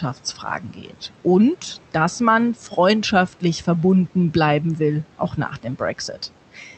Wirtschaftsfragen geht und dass man freundschaftlich verbunden bleiben will, auch nach dem Brexit.